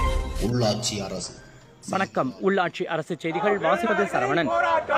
உள்ளாட்சி அரசு வணக்கம் உள்ளாட்சி அரசு செய்திகள் வாசிப்பது சரவணன்